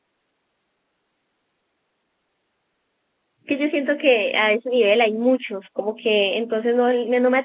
Es que yo siento que a ese nivel hay muchos, como que entonces no, me- no me